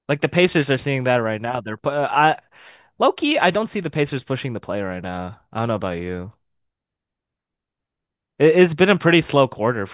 Like the Pacers are seeing that right now. They're pu- I low key, I don't see the Pacers pushing the play right now. I don't know about you. It, it's been a pretty slow quarter